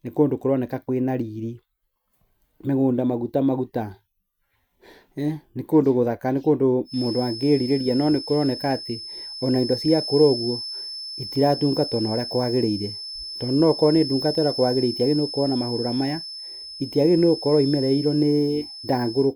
nĩ kũndũ kwĩna riri, mĩgũnda maguta maguta, nĩ kũndũ gũthaka, nĩ kũndũ mũndũ angĩrirĩria, no nĩ kũroneka atĩ indo cia kũra ũguo itaratungatwo na ũrĩa kwagĩrĩire, tondũ akorwo nĩ ndungate ũrĩa kwagĩrĩire itagĩrĩire gũkorwo na mahũrũra maya, itaagĩrĩrire gũkorwo imerereirwo nĩ ndangũrũ